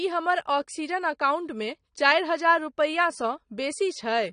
हमर ऑक्सीजन एकाउण्टमे चारि हजार रूपैआसँ बेसी छै?